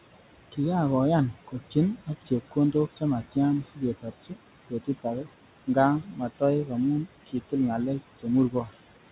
Kikakoyan kotyen ak chepkondok chemtya siketorchi betutake nga matoek amu kitil ngalek chemurgor